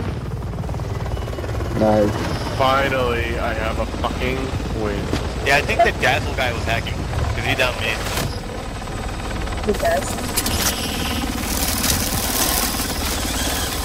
Nice. Finally, I have a fucking win. Yeah, I think the Dazzle guy was hacking because he downed me. The Dazzle?